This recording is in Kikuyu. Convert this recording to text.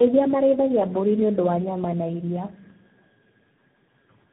Arĩithia marĩithagia mbũri nĩũndu wa nyama na iria.